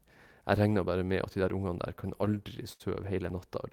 Jeg regner bare med at de der ungene der kan aldri søv heile natta